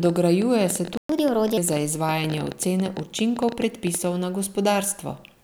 dograjuje se tudi orodje za izvajanje ocene učinkov predpisov na gospodarstvo.